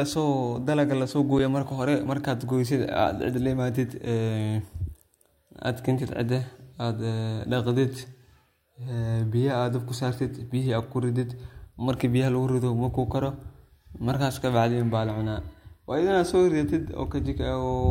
dalaga lasogoyo marka hore markad goysid oo ad cida laimatid ad daqdid biyaha ad dabka usartid biyihi ad kuridid marka ad biyaha kuridid uu karo markas kabaacdi aya lacuna waina soridatid oo